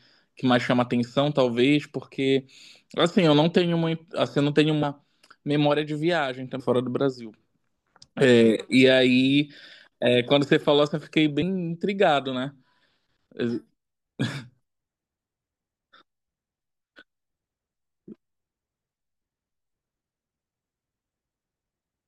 que mais chama atenção, talvez, porque assim, eu não tenho muito, assim, eu não tenho muita memória de viagem também fora do Brasil. É, e aí, é, quando você falou assim, eu fiquei bem intrigado, né? Eu-